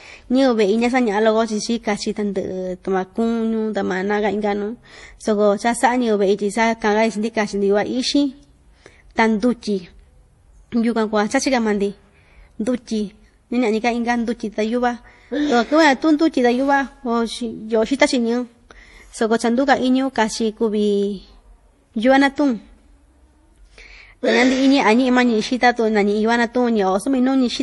Ñiyɨvɨ veꞌi ñasañaꞌa loko‑chi chi kachi tandɨꞌɨ tama kuñu tama na kaa inka nuu soko cha saꞌa ñiyɨvɨ veꞌi tyi isakaanka‑chi chii‑ndi kachi‑ndi yuva ixin ta ndutyi yukuan kuu cha chachika maa‑ndi ndutyi ñaꞌñika inka ndutyi ta yuva so kɨvɨ ñatuu ndutyi ta yuva yoꞌo xita chiꞌin ñii soko cha nduuka iñiu kachi kuvi yuva natuun ña ndɨꞌɨ‑ñi a ñiꞌi maa ñiꞌi xita tu naa ñiꞌi yuva natuun‑ñi oo vasu minuu‑ñi